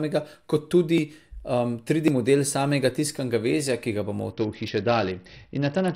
kot tudi uh, um, 3D model samega tiskanega vezja, ki ga bomo v to hišo dali. In na ta